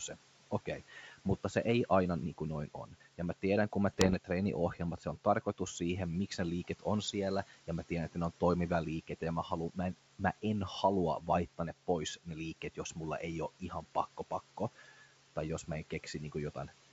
Okei, okay. mutta se ei aina niin kuin noin on. Ja mä tiedän, kun mä teen ne treeniohjelmat, se on tarkoitus siihen, miksi ne liiket on siellä, ja mä tiedän, että ne on toimivia liikkeitä, ja mä, halu, mä, en, mä en halua vaihtaa ne pois ne liikkeet, jos mulla ei ole ihan pakko pakko, tai jos mä en keksi niin kuin jotain